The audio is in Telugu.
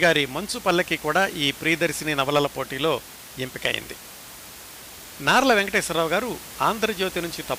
గారి మంచు పల్లకి కూడా ఈ ప్రియదర్శిని నవలల పోటీలో ఎంపికైంది నార్ల వెంకటేశ్వరరావు గారు ఆంధ్రజ్యోతి నుంచి